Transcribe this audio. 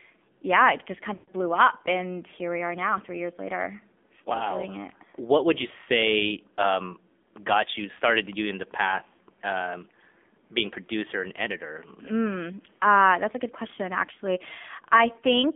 yeah, it just kind blew up. And here we are now, three years later, still wow. doing it. What would you say um, got you started you in the path? Um, being producer and editor? Mm, uh, that's a good question, actually. I think